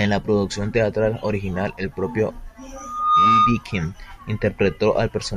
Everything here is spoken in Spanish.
En la producción teatral original, el propio Wedekind interpretó al